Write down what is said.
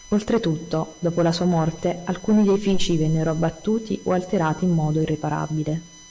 Oltretutto, dopo la sua morte alcuni edifici vennero abbattuti o alterati in modo irreparabile.